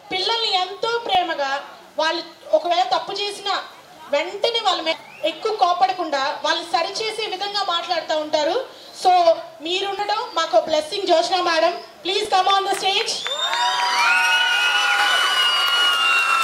పిల్లల్ని ఎంతో ప్రేమగా వాళ్ళు ఒకవేళ తప్పు చేసినా వెంటనే వాళ్ళ ఎక్కువ కోపడకుండా వాళ్ళు సరిచేసే విధంగా మాట్లాడుతూ ఉంటారు సో మీరుండడం మాకు blessing Joshna madam please come on the stage